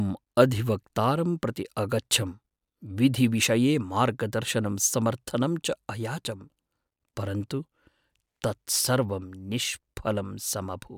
अधिवक्तारं प्रति अगच्छं, विधिविषये मार्गदर्शनं समर्थनं च अयाचं, परन्तु तत्सर्वं निष्फलम् समभूत्।